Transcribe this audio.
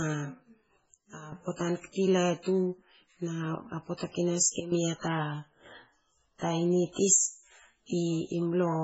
potan kti latu na pota ka ske mialu ta yena i tis i